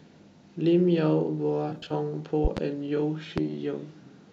Lim Yau Boey Chuan Poh and Yeo Shih Yun